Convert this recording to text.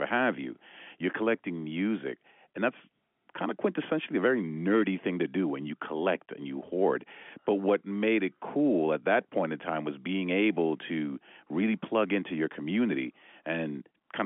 have you you're collecting music and that's kind of quintessentially a very nerdy thing to do when you collect and you hoard. But what made it cool at that point in time was being able to really plug into your community and kind